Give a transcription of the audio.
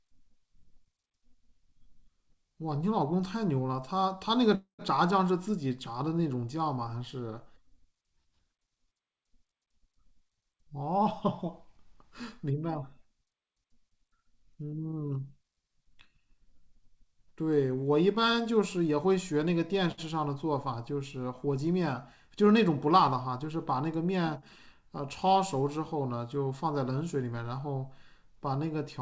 哇，你老公太牛了，他他那个炸酱是自己炸的那种酱吗？还是？哦，明白了。嗯，对，我一般就是也会学那个电视上的做法，就是火鸡面，就是那种不辣的哈，就是把那个面，呃，焯熟之后呢，就放在冷水里面，然后把那个调